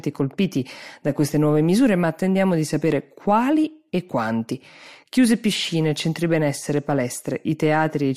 colpiti da queste nuove misure, ma attendiamo di sapere quali e quanti. Chiuse piscine, centri benessere, palestre, i teatri e i